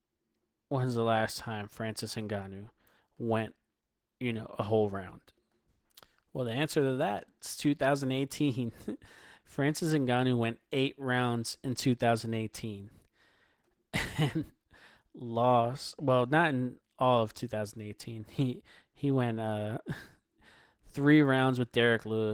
when's the last time Francis Ngannou went, you know, a whole round? Well, the answer to that is 2018. Francis Ngannou went eight rounds in 2018 and lost. Well, not in all of 2018. He he went uh, three rounds with Derrick Lewis